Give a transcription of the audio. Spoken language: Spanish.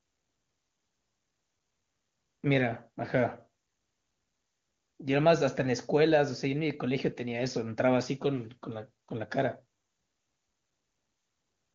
Mira, ajá. Y además hasta en escuelas, o sea, yo en mi colegio tenía eso, entraba así con, con la, con la cara.